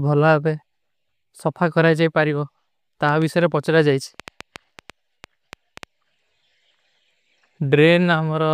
ଭଲା ଆପେ ସଫା କରାଈ ଜାଈ ପାରୀ ହୋ ତା ଵିଶର ପଚ୍ଚଲା ଜାଈଚୀ ଡ୍ରେନ ଆମର